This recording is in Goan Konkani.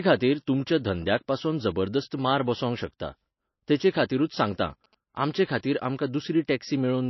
हेचेखातीर तुमच्या धंद्याक पासोन जबरदस्त मार बसोंक शकता. तेचेखातीरूच सांगतां, आमचे खातीर आमकां दुसरी टॅक्सी मेळोवन